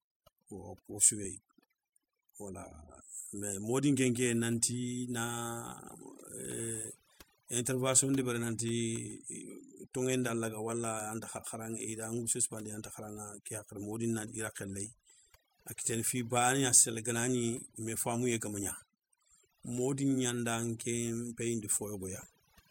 yo koussou yéyi wala mais modi nkénké nanti na ééé intervention ndébéri nanti, toŋé nda laga wala, anta kharaŋé idan suspendé anta kharaŋa ké hakhati modi na i rakhé léyi, a kiténé fi banéya séli ganagni mé famouyé gama gna. Modi gnanda nké npéyindi fo yogoya